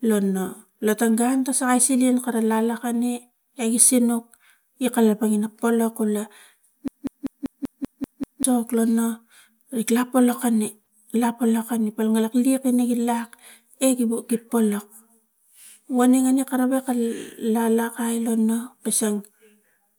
Lo no lo tang gun ta sakai siling kara lokane e i sinuk e kalapang ina polok kula aisok rik ra polok ane la polok ane pangina lak liak i lak e gi gi polok wounenge kara wok kari pol la lakai na no kasang